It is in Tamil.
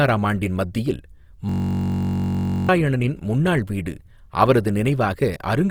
பதினாறாம் ஆண்டின் மத்தியில், நாராயணின் முன்னாள் வீடு அவரது நினைவாக